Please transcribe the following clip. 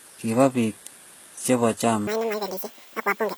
Kiba biik chebo chamait ne maibelis ak wabungek